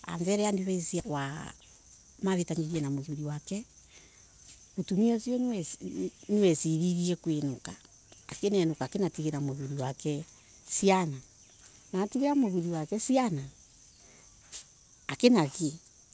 avele advice ya mavetanirie na muthuri wake, mutumia ucio niwaisililie kwinuka akenenuka akinatagira muthuuri wake ciana na atigira muthuri wake ciana akinathie